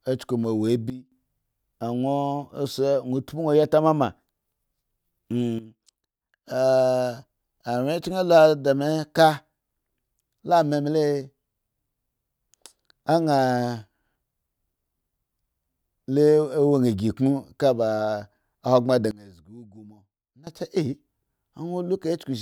A chuku mo wo abi a won tpu won ayi tama anwye chen a lu di me ka nga lo wo an igi kun ba an zgi ugu mo na chi ah nga chuku